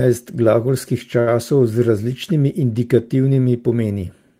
glagolskih časov z različnimi indikativnimi pomeni.